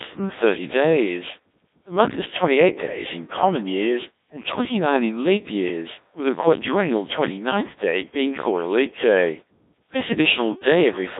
than 30 days. The month is 28 days in common years and 29 in leap years, with the quadrennial 29th day being called a leap day. This additional day every